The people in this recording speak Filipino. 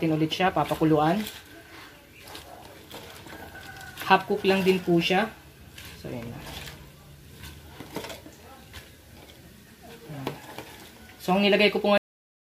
ulit siya. Papakuluan. Half cook lang din po siya. So, yun na. So, ang nilagay ko po ang